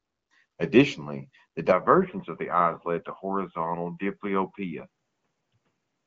Additionally, the divergence of the eyes leads to horizontal diplopia.